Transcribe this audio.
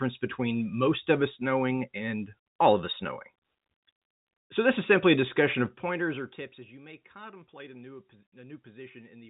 between most of us knowing and all of us knowing. So this is simply a discussion of pointers or tips as you may contemplate a new a new position in the